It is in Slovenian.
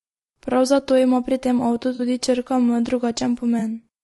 Prav zato ima pri tem avtu tudi črka M drugačen pomen.